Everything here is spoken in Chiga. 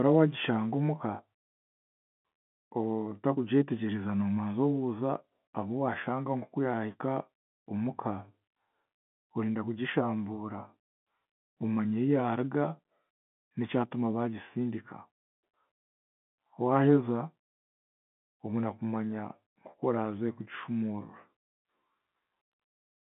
Ebaruha waagishanga omuka otakugyetegyereza noomanza obuuza abu waashangamu oku yaahika omuka, orinda kugishambuura kumanya ehi yaaruga n'ekyatuma baagisindika. Waaheza obona kumanya okworaaze kugishumuurura.